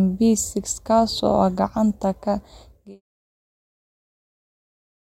B6 kaas oo gacan ka geysta hagaajinta caafimaadka